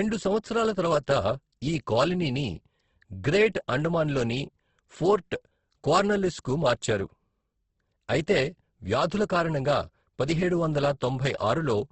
రెండు సంవత్సరాల తర్వాత ఈ కాలనీని గ్రేట్ అండమాన్లోని పోర్ట్ కార్న్వాలిస్కు మార్చారు, అయితే వ్యాధుల కారణంగా పదిహేడు వందల తొంభై ఆరులో